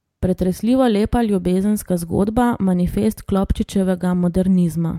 Pretresljivo lepa ljubezenska zgodba, manifest Klopčičevega modernizma.